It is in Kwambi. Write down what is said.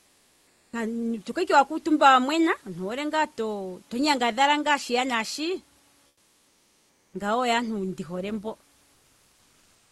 ito kala ike wakuutumba ike wamwena, to kala ngaa tonyangadhala shiya naashi, mbono oyo aantu ndi hole mbo,